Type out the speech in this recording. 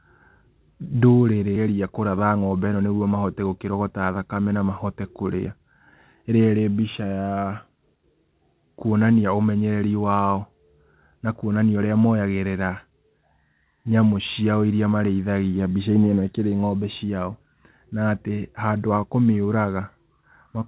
ndũrĩrĩ ikĩgeria kũratha ng'ombe ĩno nĩguo mahote gũkĩrogota thakame na mahote kũrĩa, ĩrĩa ĩ mbica ya kuonania ũmenyereri wao na kuonia ũrĩa moyagĩrĩra nyamu ciao iria marĩithagia mbica-inĩ ĩkĩrĩ ngombe ciao na atĩ handũ ha kũmĩũraga